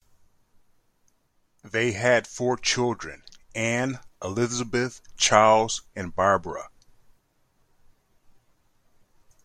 They had four children: Anne, Elizabeth, Charles, and Barbara.